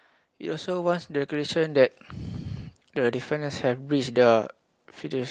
IT also wants declaration that the defendants have breached their fiduciary